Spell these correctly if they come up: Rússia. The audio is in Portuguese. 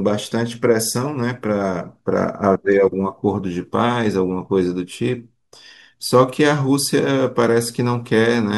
bastante pressão, né, para para haver algum acordo de paz, alguma coisa do tipo. Só que a Rússia parece que não quer,